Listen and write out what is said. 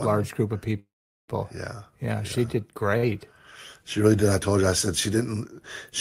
large group of people. Yeah. yeah. yeah. she did great. She really did. I told you. I said she didn't.